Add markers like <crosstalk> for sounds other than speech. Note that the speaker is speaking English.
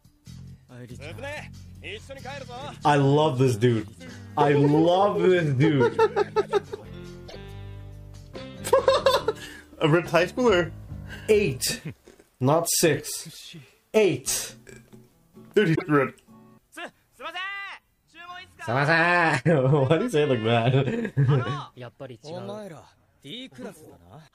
I love this dude. I love this dude. <laughs> A ripped high schooler. Eight. Not six. Eight. Dude, he's ripped. <laughs> Why do you say it like that? <laughs> D クラスだな